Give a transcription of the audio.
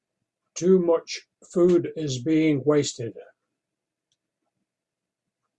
Too much food is being wasted.